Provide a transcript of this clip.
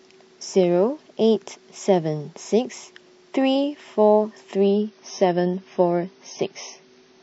Zero eight seven six three four three seven four six